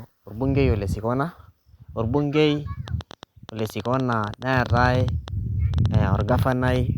orbungei ole sikona neetae orgavanai ole